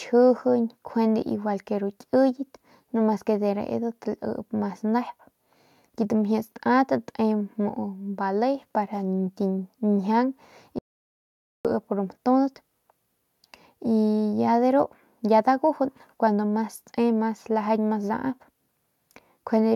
chjijiñ njuande igual ke ru kiyet mas ke deredat lip mas nep kit mjie staut te bale para njiaung y njuande liip ru batudat y ya de ru ya dagujun kuandu mas te mas lajañ mas daap njuande